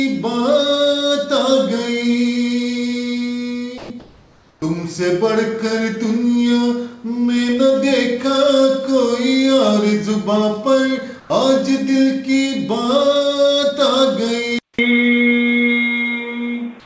बात आ गई तुमसे बढ़कर दुनिया में न देखा कोई और जुबा पर आज दिल की बात